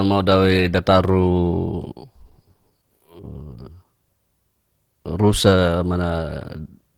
mo dawei dataru rusa mana